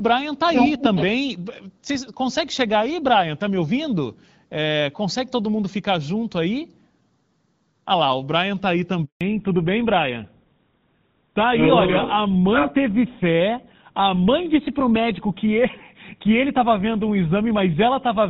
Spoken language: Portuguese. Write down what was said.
Brian tá aí também. Você consegue chegar aí, Brian? Tá me ouvindo? É, consegue todo mundo ficar junto aí? Ah lá, o Brian tá aí também. Tudo bem, Brian? Tá aí, olha, a mãe tá. teve fé, a mãe disse para o médico que ele que ele estava vendo um exame, mas ela estava